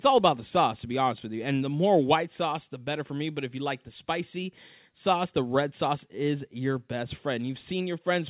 all about the sauce, to be honest with you. And the more white sauce, the better for me. But if you like the spicy sauce, the red sauce is your best friend. You've seen your friends